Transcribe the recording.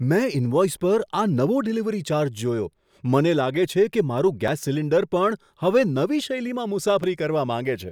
મેં ઈનવોઈસ પર આ નવો ડિલિવરી ચાર્જ જોયો. મને લાગે છે કે મારું ગેસ સિલિન્ડર પણ હવે નવી શૈલીમાં મુસાફરી કરવા માંગે છે!